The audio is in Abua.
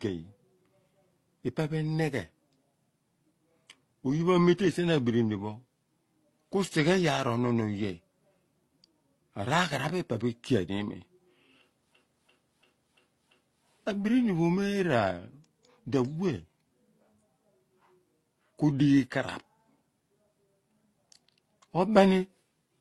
igey ipe pho idighe oye pho ameatea sien abirini pho ku seghe iyaar onoon aye a raghara pho ipe pho ikia ni lmi abrini pho umeera dia wea ko dighi ikaraph obeni